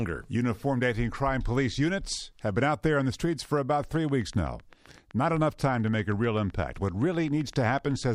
Uniformed anti crime police units have been out there on the streets for about three weeks now. Not enough time to make a real impact. What really needs to happen, says